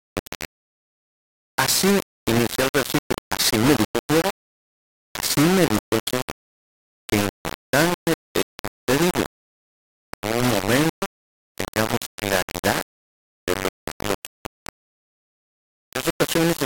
versículos siguientes. Así inicia el versículo, así me dijo Jehová, así me dijo el Señor. que importante es que usted y yo, en un momento, tengamos claridad de lo que Dios nos dice. Muchas ocasiones